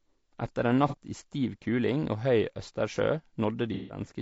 Etter en natt i stiv kuling og høy Østersjø nådde